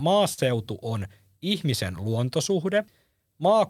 maaseutu on ihmisen luontosuhde,